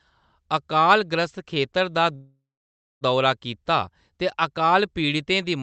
अकालग्रस्त खेतर दा दौरा कीता ते अकाल पीड़ितें दी